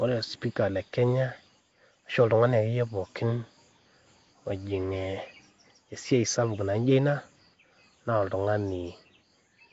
ore speaker le Kenya ashu oltung'ani akeiye pookin ojing' eeh esiai sapuk naijo ina naa oltung'ani